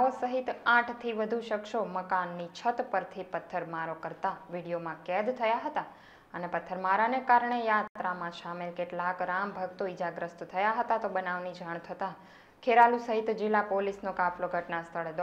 સહિત આઠથી વધુ શખ્સો મકાનની છત પરથી પથ્થરમારો કરતા વિડીયોમાં કેદ થયા હતા અને પથ્થરમારાને કારણે યાત્રામાં સામેલ કેટલાક રામ ભક્તો ઈજાગ્રસ્ત થયા હતા તો બનાવની જાણ થતાં ખેરાલુ સહિત જિલ્લા પોલીસનો કાફલો ઘટના સ્થળે